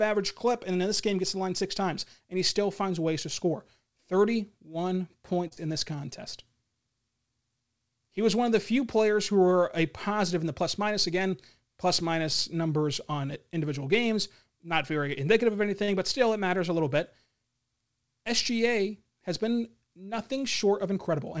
average clip. And in this game, gets the line six times, and he still finds ways to score. 31 points in this contest. He was one of the few players who were a positive in the plus minus. Again, plus minus numbers on individual games, not very indicative of anything, but still it matters a little bit. SGA has been nothing short of incredible.